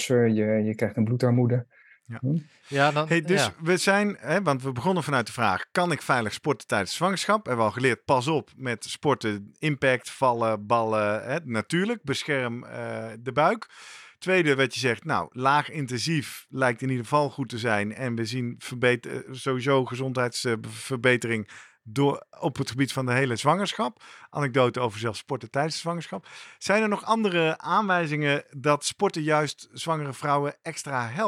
losser, je, je krijgt een bloedarmoede. Ja. Hm? Ja, dan, hey, dus we zijn, hè, want we begonnen vanuit de vraag: kan ik veilig sporten tijdens zwangerschap? Hebben we al geleerd, pas op met sporten, impact, vallen, ballen. Hè, natuurlijk, bescherm eh, de buik. Tweede, wat je zegt, nou, laag intensief lijkt in ieder geval goed te zijn. En we zien verbeter, eh, sowieso gezondheidsverbetering door, op het gebied van de hele zwangerschap. Anekdote over zelfs sporten tijdens zwangerschap. Zijn er nog andere aanwijzingen dat sporten juist zwangere vrouwen extra helpt,